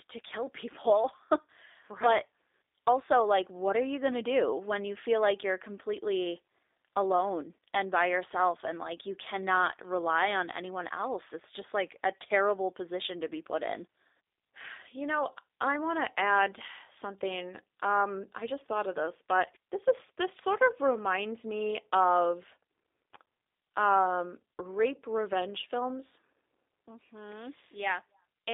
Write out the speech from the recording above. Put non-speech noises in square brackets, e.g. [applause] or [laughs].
to kill people. [laughs] right. But also like what are you going to do when you feel like you're completely alone and by yourself and like you cannot rely on anyone else. It's just like a terrible position to be put in. [sighs] You know, I want to add something. Um, I just thought of this, but this is this sort of reminds me of um, rape revenge films. Mm-hmm. Yeah,